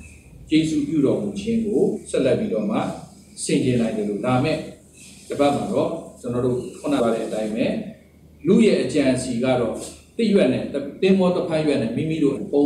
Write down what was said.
ကျေးဇူးပြုတော်မူခြင်းကိုဆက်လက်ပြီးတော့မှဆင်ခြင်နိုင်တယ်လို့ဒါမဲ့ဒီဘက်မှာတော့ကျွန်တော်တို့ခုနွားတဲ့အတိုင်းပဲလူရဲ့အကြံစီကတော့တစ်ရွက်နဲ့တင်းမောတစ်ဖက်ရွက်နဲ့မိမိတို့ုပုံ